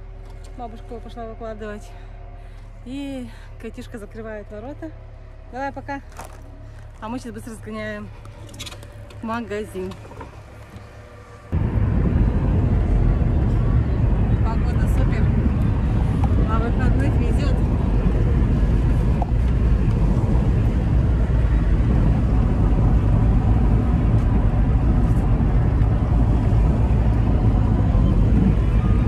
Бабушка его пошла выкладывать. И Катюшка закрывает ворота. Давай, пока. А мы сейчас быстро разгоняем магазин.